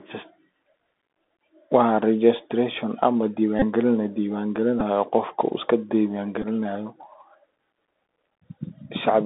Waa registration ama diwan gelin la diwan gelinayo qofka u iska diwan gelinayo shacab